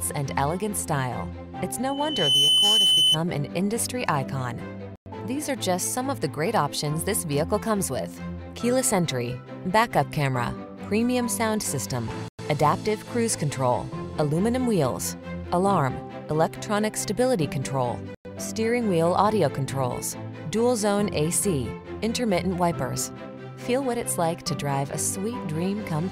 and elegant style. It's no wonder the Accord has become an industry icon. These are just some of the great options this vehicle comes with. Keyless entry, backup camera, premium sound system, adaptive cruise control, aluminum wheels, alarm, electronic stability control, steering wheel audio controls, dual zone AC, intermittent wipers. Feel what it's like to drive a sweet dream come